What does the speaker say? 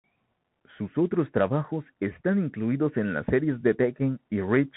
Sus otros trabajos están incluidos en las series de Tekken y Ridge